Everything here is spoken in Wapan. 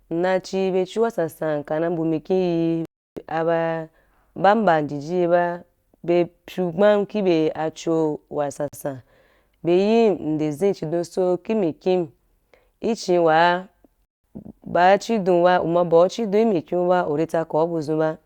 nna chi bechu wasansan, nka na mbu mikhi ye ba nbam jiji ye ba be pye gban ki be achu wasansan, be yin nde zen chidon so ki mikhi, i chi wa, ba’a chidon ba, uma bua achidon imikhi’u ba, uri tsaka’a buzon ba,